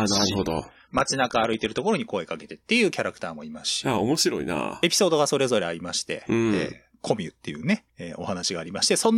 すし。ああ、なるほど。街中歩いてるところに声かけてっていうキャラクターもいますし。ああ、面白いな。エピソードがそれぞれありまして。うん、えー、コミュっていうね、えー、お話がありまして、その